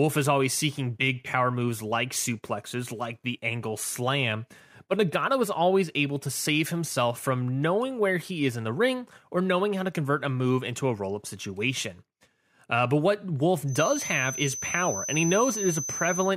Wolf is always seeking big power moves like suplexes, like the angle slam, but Nagata was always able to save himself from knowing where he is in the ring or knowing how to convert a move into a roll up situation. Uh, but what Wolf does have is power, and he knows it is prevalent